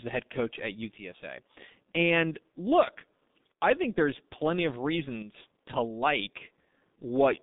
the head coach at UTSA. And look, I think there's plenty of reasons to like what